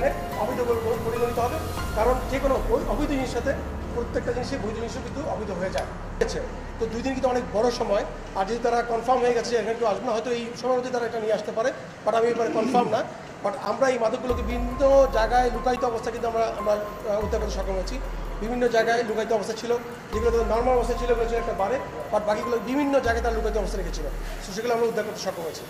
অবৈধ পরিগণিত হবে কারণ যে কোনো অবৈধ জিনিসের সাথে প্রত্যেকটা জিনিসই বৈধ জিনিসও কিন্তু অবৈধ হয়ে যায় ঠিক আছে তো দুই দিন কিন্তু অনেক বড় সময় আর যদি তারা কনফার্ম হয়ে গেছে এখানে কেউ আসবে না হয়তো এই সময়ের মধ্যে তারা এটা নিয়ে আসতে পারে বাট আমি এবারে কনফার্ম না বাট আমরা এই মাদকগুলোকে বিভিন্ন জায়গায় লুকায়িত অবস্থা কিন্তু আমরা আমরা উদ্ধার করতে সক্ষম হয়েছি বিভিন্ন জায়গায় লুকায়িত অবস্থা ছিল যেগুলো তাদের নর্মাল অবস্থা ছিল ছিল একটা বারে বাট বাকিগুলো বিভিন্ন জায়গায় তারা লুকায়িত অবস্থা রেখেছিল সো সেগুলো আমরা উদ্ধার করতে সক্ষম হয়েছি